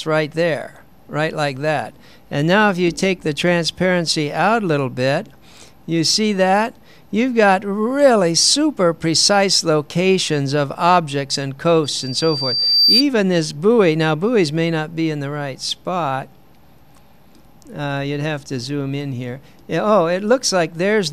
right there, right like that. And now if you take the transparency out a little bit, you see that? You've got really super precise locations of objects and coasts and so forth. Even this buoy, now buoys may not be in the right spot, uh, you'd have to zoom in here. Yeah, oh, it looks like there's